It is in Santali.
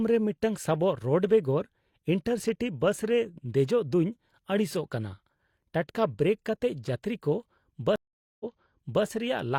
ᱢᱤᱫᱴᱟᱝ ᱥᱟᱵᱚᱜ ᱨᱚᱰ ᱵᱮᱜᱚᱨ ᱤᱱᱴᱟᱨᱼᱥᱤᱴᱤ ᱵᱟᱥ ᱨᱮ ᱫᱮᱡᱚᱜᱫᱩᱧ ᱟᱹᱲᱤᱥᱟᱜ ᱠᱟᱱᱟ ᱾ ᱴᱟᱴᱠᱟ ᱵᱨᱮᱠ ᱠᱟᱛᱮᱫ ᱡᱟᱛᱨᱤᱠᱚ ᱵᱟᱥ ᱨᱮᱭᱟᱜ